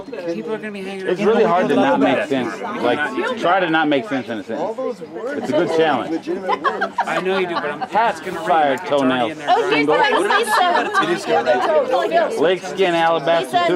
People are going to be hanging It's really hard to not make sense. Like, try to not make sense in a sentence. It's a good challenge. I know you do, but I'm Hat fire toenails. Oh, here's what I Lake skin, alabaster tuna